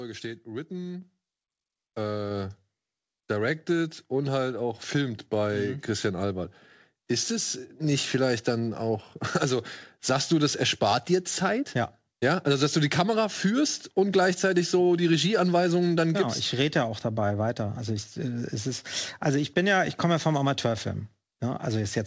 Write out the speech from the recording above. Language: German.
Folge steht written, äh, directed und halt auch filmt bei mhm. Christian Albert. Ist es nicht vielleicht dann auch, also sagst du, das erspart dir Zeit? Ja. Ja, also dass du die Kamera führst und gleichzeitig so die Regieanweisungen dann genau, gibst. Ja, ich rede ja auch dabei weiter. Also ich, äh, es ist, also ich bin ja, ich komme ja vom Amateurfilm. Ne? Also ist jetzt